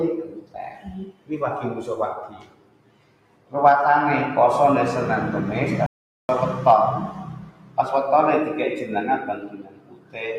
entek. Iki wakil musuh wage. Ruwatane posone Senin Kamis karo weton. Pas wetone dikek jenengan bang jeneng putih